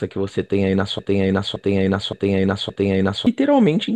que você tem aí na sua literalmente em